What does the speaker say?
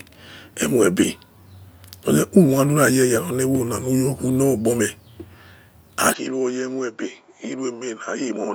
emiogbe owa luwa akhi luye mobe akhi ikhori,